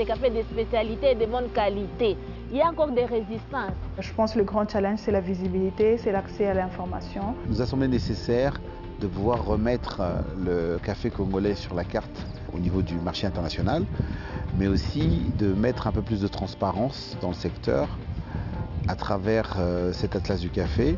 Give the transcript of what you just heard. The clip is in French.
café de spécialité et de bonne qualité il y a encore des résistances. Je pense que le grand challenge, c'est la visibilité, c'est l'accès à l'information. Il nous a semblé nécessaire de pouvoir remettre euh, le café congolais sur la carte au niveau du marché international, mais aussi de mettre un peu plus de transparence dans le secteur à travers euh, cet atlas du café.